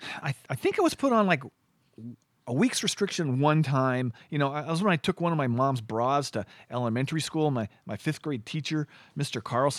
I, th- I think I was put on like a week's restriction one time. You know, I, was when I took one of my mom's bras to elementary school. My my fifth grade teacher, Mr. Carlson,